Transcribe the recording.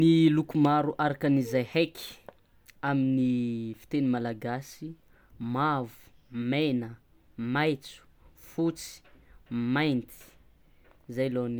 Ny loko arakan'izay heky amin'ny fiteny malagasy: mavo, mena, maitso, fotsy, mainty, zay aloh ny